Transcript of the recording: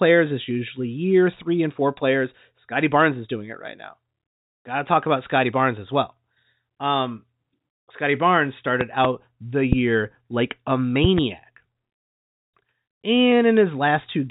players. It's usually year three and four players. Scottie Barnes is doing it right now. Gotta talk about Scottie Barnes as well. Um, Scottie Barnes started out the year like a maniac. And in his last two